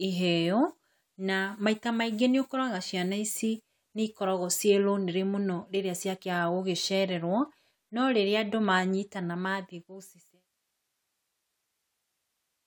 iheyo, na maita maingĩ nĩ ũkoraga ciana ici nĩ ikoragwo ciĩ lonely mũno, rĩrĩa ciakĩaga gũgĩcererwo, no rĩra andũ manyitana mathiĩ gũcicerera, ciana icio nĩ ikenaga mũno,